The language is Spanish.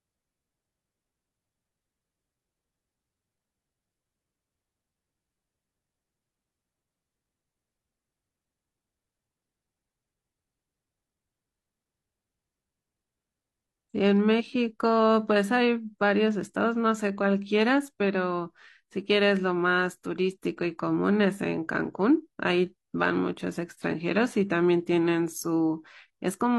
Y en México, pues hay varios estados, no sé cuál quieras, pero si quieres lo más turístico y común es en Cancún. Ahí van muchos extranjeros y también tienen su, es